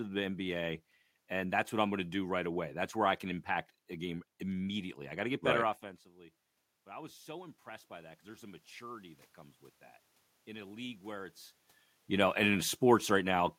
the NBA and that's what I'm gonna do right away. That's where I can impact a game immediately. I gotta get better right. offensively. But I was so impressed by that because there's a maturity that comes with that in a league where it's, you know, and in sports right now,